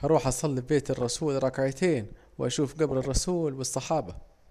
هروح أصلي في بيت الرسول ركعتين واشوف جبر الرسول والصحابة